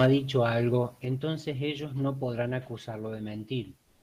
ha dicho algo, entonces ellos no podrán acusarlo de mentir.